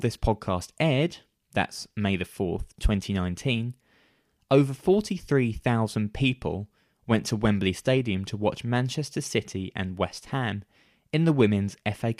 this podcast aired, that's May the 4th, 2019, over 43,000 people went to Wembley Stadium to watch Manchester City and West Ham in the Women's FA